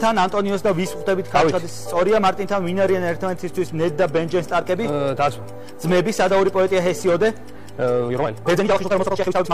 ანტონიოს და ვის ხვდებით კარჩადის სწორია მარტინთან ვინარიან ერთმანეთისთვის ნედ და ბენჯენ სტარკები? დაძმა. ძმები სადაური პოეტია ჰესიოდე რომაელი. ბერძენი ჯავახიშვილთან რომელ სოფელში ახევის თავების